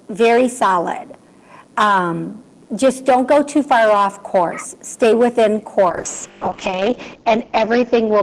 very solid. Um, just don't go too far off course, stay within course okay? And everything will